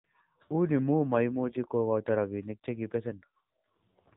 uni mu maimuchi ko koito robinik che kibesen